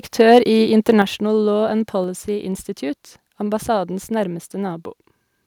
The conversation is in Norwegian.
direktør i "International law and policy institute", ambassadens nærmeste nabo.